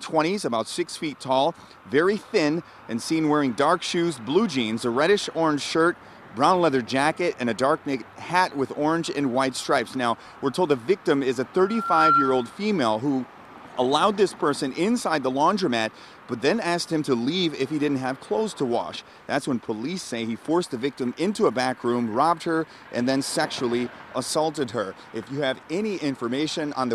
20s, about six feet tall, very thin, and seen wearing dark shoes, blue jeans, a reddish orange shirt, brown leather jacket, and a dark knit hat with orange and white stripes. Now, we're told the victim is a 35 year old female who allowed this person inside the laundromat, but then asked him to leave if he didn't have clothes to wash. That's when police say he forced the victim into a back room, robbed her, and then sexually assaulted her. If you have any information on the